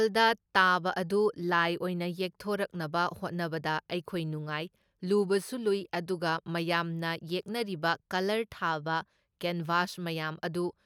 ꯇꯥꯕ ꯑꯗꯨ ꯂꯥꯏ ꯑꯣꯢꯅ ꯌꯦꯛꯊꯣꯔꯛꯅꯕ ꯍꯣꯠꯅꯕꯗ ꯑꯩꯈꯣꯏ ꯅꯨꯡꯉꯥꯏ, ꯂꯨꯕꯁꯨ ꯂꯨꯏ ꯑꯗꯨꯒ ꯃꯌꯥꯝꯅ ꯌꯦꯛꯅꯔꯤꯕ ꯀꯂꯔ ꯊꯥꯕ ꯀꯦꯟꯕꯥꯁ ꯃꯌꯥꯝ ꯑꯗꯨ